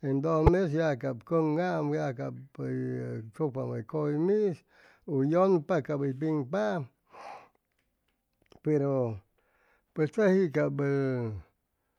en dos mes ya cap cʉŋaam ya cap hʉy tucpam cay cʉyumiis u yʉnpa cap hʉy piŋpaam pro pues teji cap